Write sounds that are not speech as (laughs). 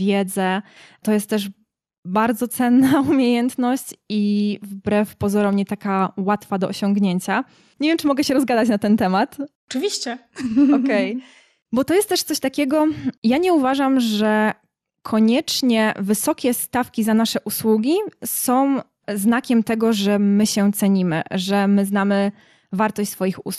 wiedzę. To jest też bardzo cenna (laughs) umiejętność i wbrew pozorom nie taka łatwa do osiągnięcia. Nie wiem, czy mogę się rozgadać na ten temat. Oczywiście. (laughs) Okej. Okay. Bo to jest też coś takiego, ja nie uważam, że koniecznie wysokie stawki za nasze usługi są znakiem tego, że my się cenimy, że my znamy wartość swoich